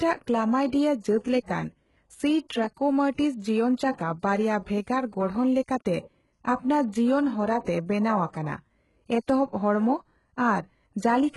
ᱮᱴᱟᱜ ᱠᱞᱟᱢᱟᱭᱰᱤᱭᱟ ᱡᱟᱹᱛ ᱞᱮᱠᱟᱱ, ᱥᱤ ᱴᱨᱟᱠᱳᱢᱟᱴᱤᱥ ᱡᱤᱭᱚᱱᱪᱟᱠᱟ ᱵᱟᱨᱭᱟ ᱵᱷᱮᱜᱟᱨ ᱜᱚᱲᱦᱚᱱ ᱞᱮᱠᱟᱛᱮ ᱟᱯᱱᱟᱨ ᱡᱤᱭᱚᱱ ᱦᱚᱨᱟᱛᱮ ᱵᱮᱱᱟᱣ ᱟᱠᱟᱱᱟ ᱺ ᱮᱛᱚᱦᱚᱵ ᱦᱚᱲᱢᱚ ᱟᱨ ᱡᱟᱞᱤᱠᱟ